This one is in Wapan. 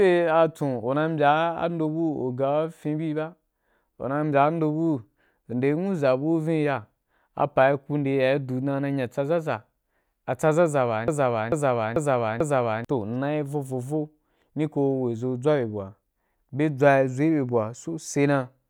bye a tsun una yi mbya ando bu, y ga’u afyin bū ba, u ka na yi mbya ando bu, u nde nwuʒa bu vi ni ya, a pa yi kunde ri ya du na nya a tsaza za, a tsa za za bani, Toh, i nayi vo vo vo ni ka wei zo dʒwa be bu wa ga bye dʒwa’i zo gi be bu ar a sosai na